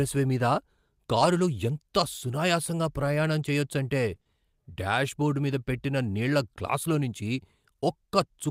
మీద కారులో ఎంత సునాయాసంగా ప్రయాణం చేయొచ్చంటే, డాష్బో ర్డు మీద పెట్టిన నీళ్ళ గ్లాసులోంచి ఒక్క